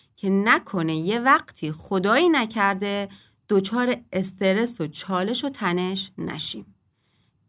که نکنه یه وقتی خدایی نکرده دچار استرس و چالش و تنش نشیم.